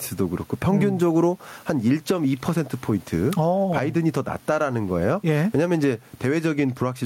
무디스도 그렇고 평균적으로 음. 한1.2% 포인트 어. 바이든이 더 낮다라는 거예요. 예. 왜냐하면 이제 대외적인 불확실성이